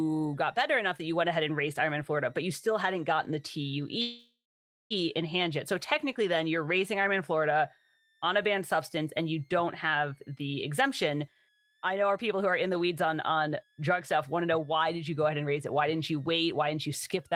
got better enough that you went ahead and raced Ironman Florida, but you still hadn't gotten the TUE in hand yet. So technically, then you're racing Ironman Florida on a banned substance, and you don't have the exemption. I know our people who are in the weeds on on drug stuff want to know why did you go ahead and raise it? Why didn't you wait? Why didn't you skip